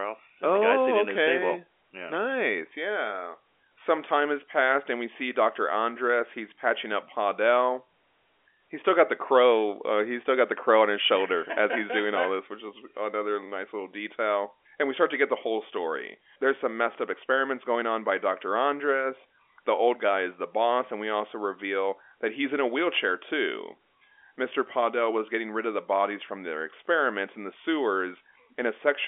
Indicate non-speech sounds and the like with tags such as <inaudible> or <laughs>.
Prowse and oh, the guy sitting okay. at his oh, table. Yeah. Nice, yeah. Some time has passed, and we see Doctor Andres. He's patching up Podell. He's still got the crow. Uh, he's still got the crow on his shoulder <laughs> as he's doing all this, which is another nice little detail. And we start to get the whole story. There's some messed up experiments going on by Doctor Andres. The old guy is the boss, and we also reveal that he's in a wheelchair too. Mr. Podell was getting rid of the bodies from their experiments in the sewers in a section